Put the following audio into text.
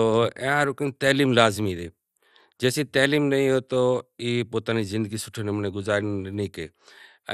زندگی گزاریں،